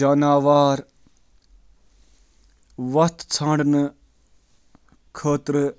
کرنہٕ خٲطرٕ